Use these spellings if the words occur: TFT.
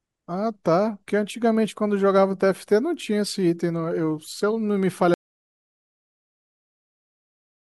Ah, tá. Porque antigamente, quando eu jogava TFT, não tinha esse item. não- Eu, se eu não me falha